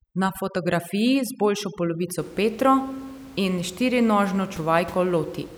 Na fotografiji z boljšo polovico Petro in štirinožno čuvajko Loti.